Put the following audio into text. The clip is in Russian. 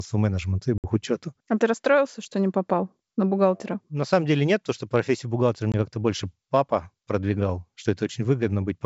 финансовому менеджменту и бухучету. А ты расстроился, что не попал на бухгалтера? На самом деле нет, то, что профессию бухгалтера мне как-то больше папа продвигал, что это очень выгодно быть